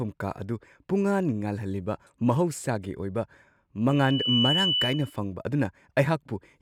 ꯀꯥ ꯑꯗꯨ ꯄꯨꯡꯉꯥꯟ-ꯉꯥꯜꯍꯜꯂꯤꯕ ꯃꯍꯧꯁꯥꯒꯤ ꯑꯣꯏꯕ ꯃꯉꯥꯟ ꯃꯔꯥꯡ ꯀꯥꯏꯅ ꯐꯪꯕ ꯑꯗꯨꯅ ꯑꯩꯍꯥꯛꯄꯨ